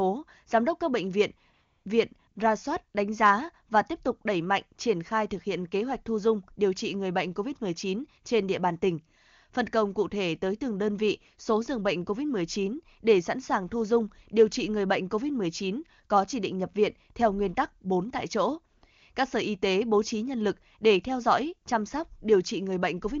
phố, Giám đốc các bệnh viện, viện ra soát, đánh giá và tiếp tục đẩy mạnh triển khai thực hiện kế hoạch thu dung điều trị người bệnh COVID-19 trên địa bàn tỉnh. Phân công cụ thể tới từng đơn vị số giường bệnh COVID-19 để sẵn sàng thu dung điều trị người bệnh COVID-19 có chỉ định nhập viện theo nguyên tắc 4 tại chỗ các sở y tế bố trí nhân lực để theo dõi, chăm sóc, điều trị người bệnh